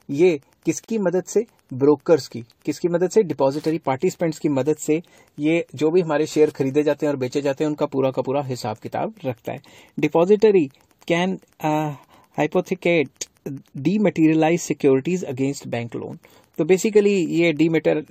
ये किसकी मदद से ब्रोकर्स की किसकी मदद से डिपॉजिटरी पार्टिसिपेंट्स की मदद से ये जो भी हमारे शेयर खरीदे जाते हैं और बेचे जाते हैं उनका पूरा का पूरा हिसाब किताब रखता है depository can hypothecate dematerialise securities against bank loan तो बेसिकली ये डी